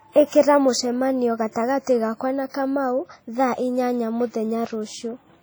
ĩkĩra mũcemanio gatagatĩ gakwa na kamau thaa inyanya mũthenya rũciũ